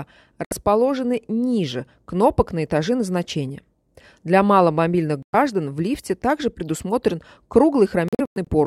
расположены ниже кнопок на этаже назначения. Для маломобильных граждан в лифте также предусмотрен круглый хромированный